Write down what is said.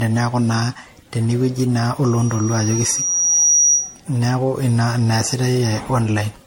teneeku naa tene wueji olontoluo, neeku naa Ina eesitae online